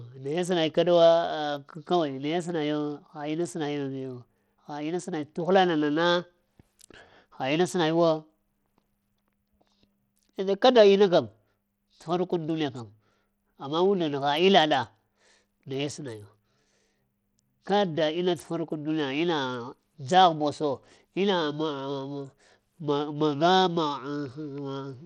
naye sənayi kaɗawa kawai naye sənayo ha inna sənayi, ha inna sənayi tuhula nana na, ha inna sənayiwo inna-kada inna kam tə faruk aŋ duniya kəm, amma unnda nəgha illa ɗa naye sənayo, kada inna tə faruk aŋ duniya inna dza ghumboso, inna ma-maga,